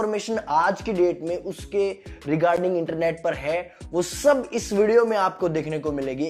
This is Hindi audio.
इंफॉर्मेशन आज की डेट में उसके रिगार्डिंग इंटरनेट पर है वो सब इस वीडियो में आपको देखने को मिलेगी